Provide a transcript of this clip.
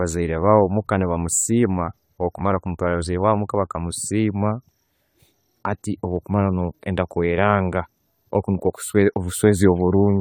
abazaire baawe muka nebamusima. Obwokumara batwara bazaire baawe omuka bakamusiima, hati obwokumara no'genda kweranga okwo nubwo'obuswezi oburungi.